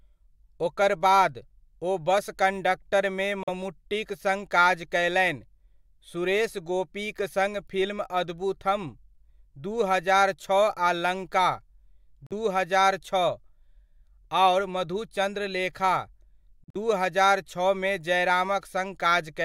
ओकर बाद, ओ बस कंडक्टरमे मम्मुट्टीक सङ काज कयलनि, सुरेश गोपीक सङ्ग फिल्म अदबुथम, दू हजार छओ आ लङ्का, दू हजार छओ, आओर मधुचन्द्रलेखा, दू हजार छओमे जयरामक सङ्ग काज